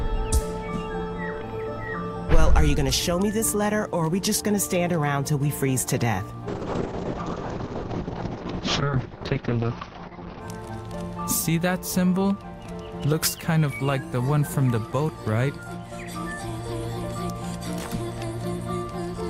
you going to show me this letter or are we just going to stand around till we freeze to death? Sure, take a look. See that symbol? Looks kind of like the one from the boat, right?